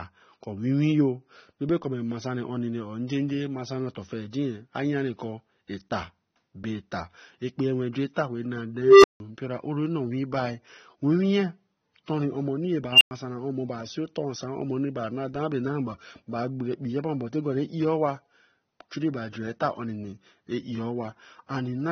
ko winwinyo ka be kor re masanri oni or njenje masanri ofengei oo a yam kor eta bae eta bae eta expense juen eta weey nain Mptura oro nnowinbi wiwinye ton omani masanca omo, bae see o ton san omo, ba na dae bae na bae, ba gbero expic, tin giwa inten ra eyeh owa, ba juri eta eyeh osa and in